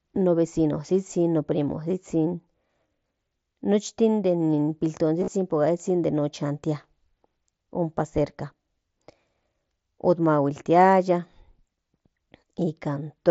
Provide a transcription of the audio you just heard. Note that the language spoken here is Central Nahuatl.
vecinozhizhin no primozhizhin noshtin den pokazhizhin piltonzhizhin ochantia ompa cerka otmahuiltiaya nikan